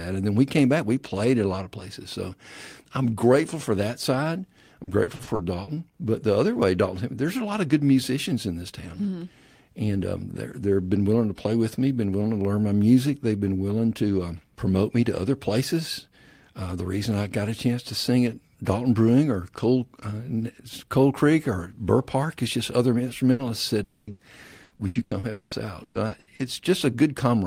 that. And then we came back; we played at a lot of places, so I'm grateful for that side. I'm grateful for Dalton, but the other way, Dalton, there's a lot of good musicians in this town. Mm-hmm and um, they they've been willing to play with me, been willing to learn my music. They've been willing to um, promote me to other places. Uh, the reason I got a chance to sing at Dalton Brewing or Cold, uh, Creek or Burr Park is just other instrumentalists said, would you come help us out? So I, it's just a good